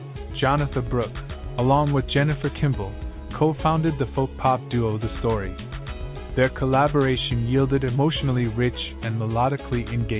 Jonatha Brooke, along with Jennifer Kimball, co founded the folk pop duo The Story. Their collaboration yielded emotionally rich and melodically